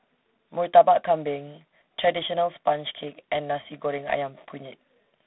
Murtabak Kambing Traditional Sponge Cake and Nasi Goreng Ayam Kunyit